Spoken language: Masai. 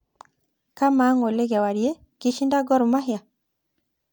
kamaa ngole kewarie kishinda gor mahia